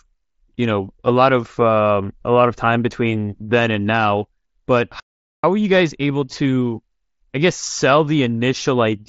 you know, a lot of um, a lot of time between then and now. But how how are you guys able to I guess sell the initial